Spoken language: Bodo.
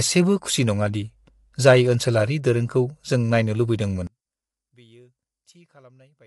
एसेबो खुसि नङा दि जाय ओनसोलारि दोरोंखौ जों नायनो लुबैदोंमोन बेयो थि खालामनाय